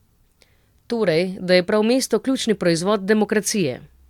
Torej, da je prav mesto ključni proizvod demokracije.